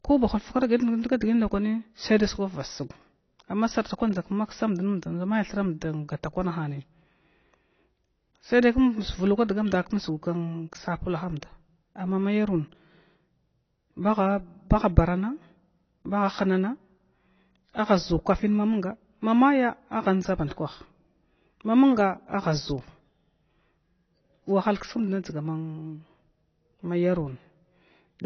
hulfa kwar kdgitini, sai da sugwau bad sug amma sarta kwamdʒa km maksamda dʒi mai thurand dgata kwanahini sai dai km vlu kdgamda kmsgu ksapula hamd amma ma yarwun bahabarana baha hnana aʒukafina ma munga ma maya ahadʒa bandkwah mamuga ahaʒu waha kskmd dʒga ma yarun